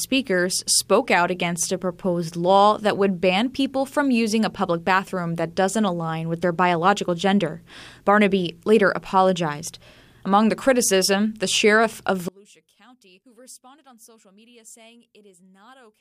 speakers spoke out against a proposed law that would ban people from using a public bathroom that doesn't align with their biological gender. Barnaby later apologized. Among the criticism, the sheriff of Volusia County, who responded on social media saying it is not okay